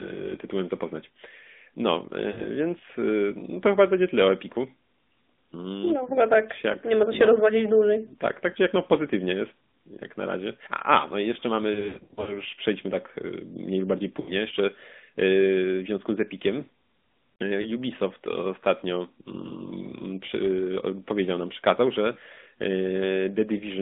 y, tytułem zapoznać. No, więc no to chyba będzie tyle o Epiku. Mm, no chyba tak. tak. nie ma co się no, rozwodzić dłużej. Tak, tak czy jak no pozytywnie jest jak na razie. A, a, no i jeszcze mamy, może już przejdźmy tak y, mniej lub bardziej płynnie, jeszcze y, w związku z Epikiem. Y, Ubisoft ostatnio mm, przy, powiedział nam, przekazał, że The Division